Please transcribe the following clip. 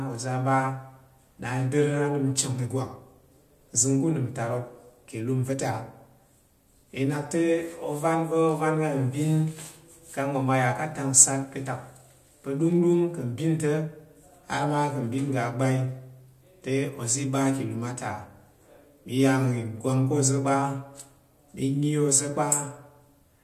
ozo a ɓa dər nchang igwak nzəng ku unəm tarok ki ilum va̱ ta. Inak te ovan va̱ ovan ga mbin kang oma ya ka tak nsat katak pa̱ ɗongɗong ka̱ mbin ta̱ har ma ka̱ mbin ngga gbai te ozi ɓa ki ilum ata iyam ngwang ko oza̱ kpa i nyi ozo kpa